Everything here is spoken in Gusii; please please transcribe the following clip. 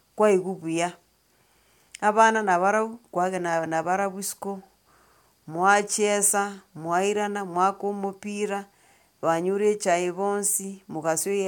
kwaigwa buya, abana nabarabwo kwagenda nabarabwo isiko mwachesa, mwairana mwaaka omopira, banyure echae bonsi, mogaso